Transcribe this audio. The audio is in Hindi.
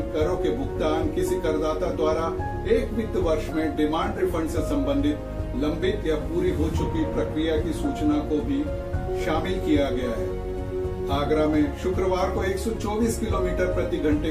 करो के भुगतान किसी करदाता द्वारा एक वित्त वर्ष में डिमांड रिफंड से संबंधित लंबित या पूरी हो चुकी प्रक्रिया की सूचना को भी शामिल किया गया है आगरा में शुक्रवार को 124 किलोमीटर प्रति घंटे